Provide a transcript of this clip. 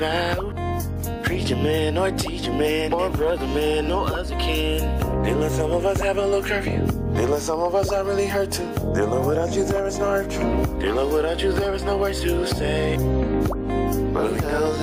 about. Preacher man or teacher man or brother man, no other can. They let some of us have a little curfew. They let some of us are really hurt too. They love without you, there is no earth true. love without you, there is no words to say. But we know